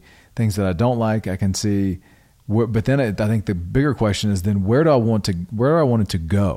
things that I don't like, I can see. but then it, I think the bigger question is then where do I want to where do I want it to go?